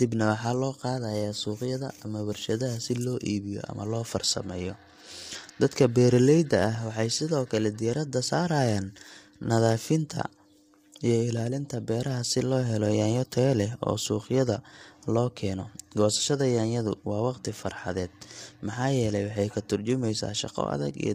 kadibna waxaa loo qaadayaa suuqyada ama warshadaha si loo iibiyo ama loo farsameeyo. Dadka beeraleyda ah waxay sidoo kale diiradda saarayaan nadiifinta iyo ilaalinta beeraha si loo helo yaanyo tayo leh oo suuqyada loo keeno. Goosashada yaanyadu waa waqti farxadeed, maxaa yeelay waxay ka tarjumaysaa shaqo adag iyo